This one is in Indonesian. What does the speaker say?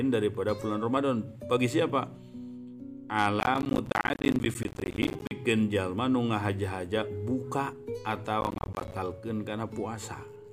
daripada bulan Ramadan. Bagi siapa? Ala muta'adin bi fitrihi bikin jalma nu ngahaja-haja buka atau ngabatalkeun karena puasa.